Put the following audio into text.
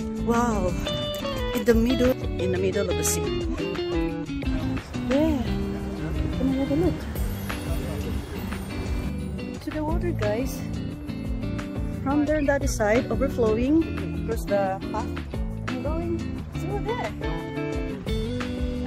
wow in the middle in the middle of the sea yeah. Come have a look. To the water, guys. From there that side, overflowing across the path. I'm going through there.